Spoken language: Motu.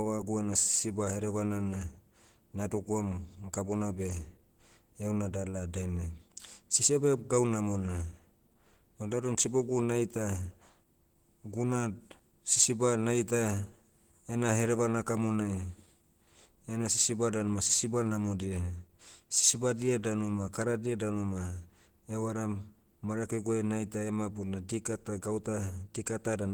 vavagu ena sisiba herevana na, na dogoam, gabbuna beh, heuna dala dainai. Sisiba gau namona. Ban lau dan sibogu naita, guna, sisiba naitaia, ena hereva nakamonai, ena sisiba dan ma sisiba namodia. Sisibadia danu ma karadia danu ma, evaram, marakiguai naita ema bona dika ta gauta, dika ta dan